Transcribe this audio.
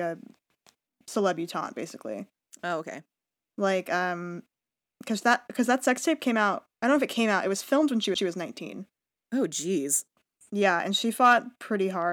a celebutante basically. Oh okay. Like um cuz that cuz that sex tape came out I don't know if it came out. It was filmed when she was 19. Oh, geez. Yeah, and she fought pretty hard